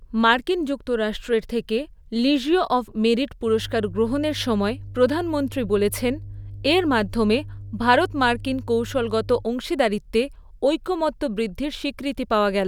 মার্কিন যুক্তরাষ্ট্রের থেকে লিজিয়ঁ অব মেরিট পুরস্কার গ্রহণের সময় প্রধানমন্ত্রী বলেছেন, এর মাধ্যমে ভারত মার্কিন কৌশলগত অংশীদারীত্বে ঐক্যমত্য বৃদ্ধির স্বীকৃতি পাওয়া গেল।